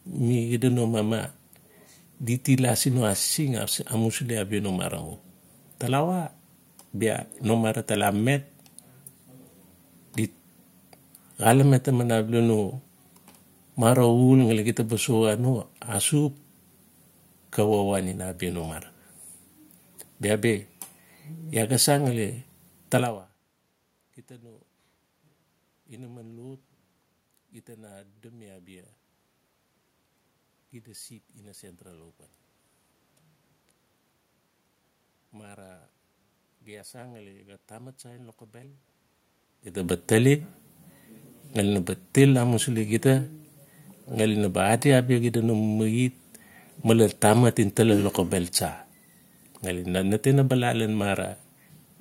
mi xida na mama. di ti la siin no asising asii amusili abia no marang. Talawa bia no mara tala met di xalame taman abia no mara uul ngali gita ba soxa no asuk xa wawan ina abia no mara. Bia bi iaa ga san ngali talawa xida no inaman lot gita no adodomi abia xida seat. sentral open. Mara. iaa sangali xa taman tsa en lokobel gita ba tali ngali naba til amusili gita ngali naba adi abia xida no mamahet male tamat ngen tala lokobel tsa. Na ba la ian mara